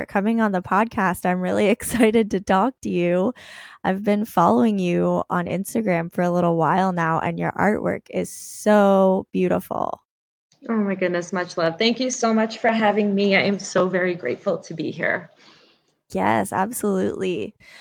coming on the podcast. I'm really excited to talk to you. I've been following you on Instagram for a little while now, and your artwork is so beautiful. Oh my goodness, much love. Thank you so much for having me. I am so very grateful to be here. Yes, absolutely.